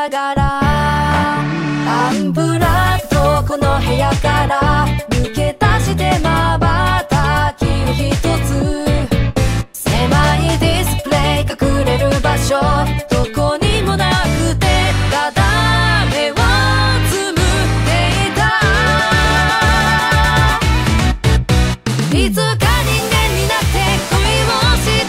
がらアンブラッドこの部屋から